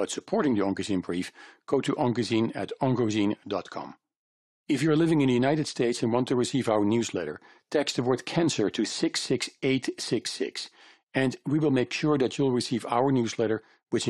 supporting the Oncozine Brief, go to oncozine at oncozine.com. If you're living in the United States and want to receive our newsletter, text the word cancer to 66866, and we will make sure that you'll receive our newsletter, which